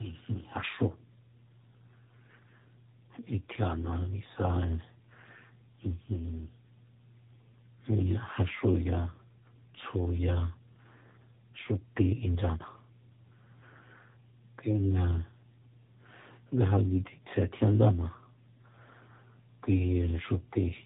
ijin jaxúu itjiana nguisa ijin jaxuya tsjuya xuti inchyana kuinga nga ja kitsitsje tjiandana kui xuti